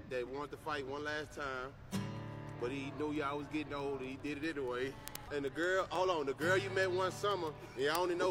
that wanted to fight one last time, but he knew y'all was getting old and he did it anyway and the girl, hold on, the girl you met one summer, and y'all only know